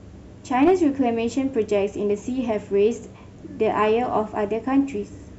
China's reclamation projects in the sea have raised the ire of other countries